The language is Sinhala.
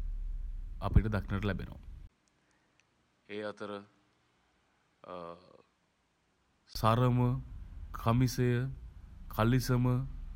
අපිට දක්නට ලැබෙනවා. ඒ අතර සරම කමිසය කලිසම